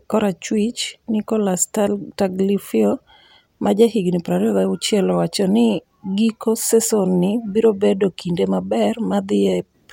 korachwich, Nicolas Tagliafico, ma jahigni 26, owacho ni giko seson ni birobedo kinde maber mar dhi e